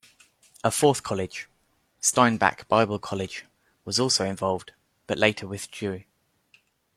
A fourth college, Steinbach Bible College, was also involved, but later withdrew.